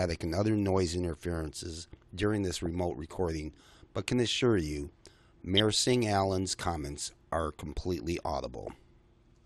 and other noise interferences during this remote recording, but can assure you, Mayor Singh Allen's comments are completely audible.